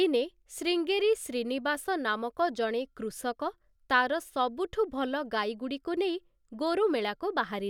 ଦିନେ, ଶ୍ରୀଙ୍ଗେରୀ ଶ୍ରୀନିବାସ ନାମକ ଜଣେ କୃଷକ ତା'ର ସବଠୁ ଭଲ ଗାଈଗୁଡ଼ିକୁ ନେଇ ଗୋରୁ ମେଳାକୁ ବାହାରିଲା